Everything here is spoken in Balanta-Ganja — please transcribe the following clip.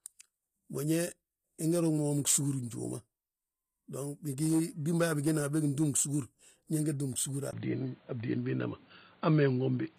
Mbo ñe inge ruŋ womi gsugur njuuma dong gdimbayaa bigiinda ma bég túm gsugur, ñe nge túm gsugur a bdiin biinda ma, hamma wi inwombi,